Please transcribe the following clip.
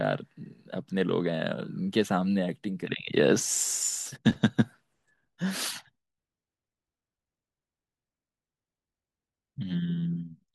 यार अपने लोग हैं उनके सामने एक्टिंग करेंगे यस हम्म,